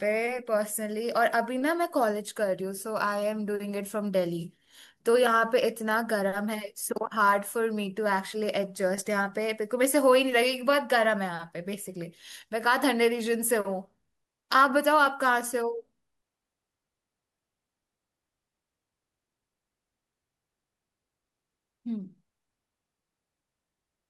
पे पर्सनली और अभी ना मैं कॉलेज कर रही हूँ so I am doing it from Delhi तो यहाँ पे इतना गर्म है so hard for me to actually adjust यहाँ पे बिल्कुल मेरे से हो ही नहीं रही कि बहुत गर्म है यहाँ पे बेसिकली मैं कहाँ ठंडे रीजन से हूँ आप बताओ आप कहाँ से हो हम्म